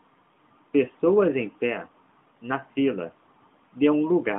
Pessoas em pé na fila de um lugar